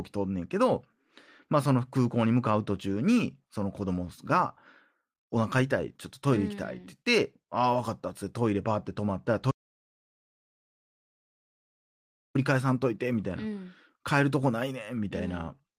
機飛んねんけど、まあ、その空港に向かう途中にその子供が「お腹痛いちょっとトイレ行きたい」って言って「うん、ああ分かった」っつってトイレバーって止まったらトり返さんといて」みたいな、うん、帰るとこないねん」みたいな